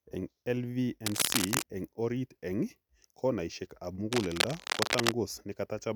Eng' LVNC eng' orit eng, konaisiek ab muguleledo ko tangus nekata